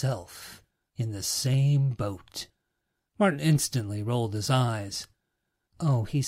myself in the same boat. Martin instantly rolled his eyes. Oh, he's